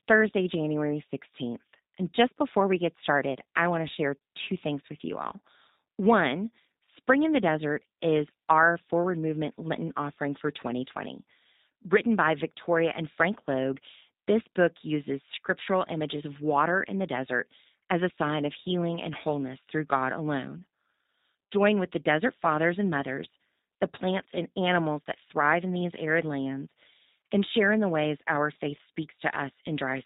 Thursday, January 16th. And just before we get started, I want to share two things with you all. One, Spring in the Desert is our forward movement Lenten offering for 2020. Written by Victoria and Frank Logue, this book uses scriptural images of water in the desert as a sign of healing and wholeness through God alone. Join with the desert fathers and mothers, the plants and animals that thrive in these arid lands, and share in the ways our faith speaks to us in dry